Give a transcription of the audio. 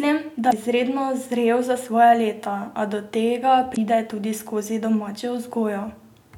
da izredno zrel za svoja leta, a do tega pride tudi skozi domačo vzgojo.